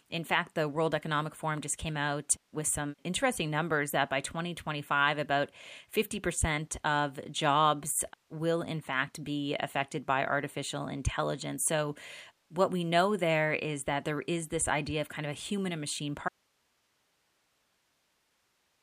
In fact, the World Economic Forum just came out with some interesting numbers that by 2025, about 50% of jobs will in fact be affected by artificial intelligence. So what we know there is that there is this idea of kind of a human and machine partnership.